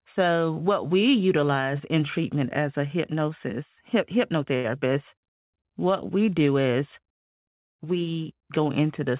So, what we utilize in treatment as a hypnosis, hip, hypnotherapist, what we do is we go into the